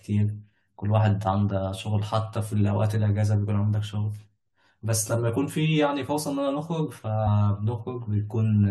كتير كل واحد عنده شغل حتى في الاوقات الاجازه بيكون عندك شغل بس لما يكون في يعني فرصه اننا نخرج فبنخرج بيكون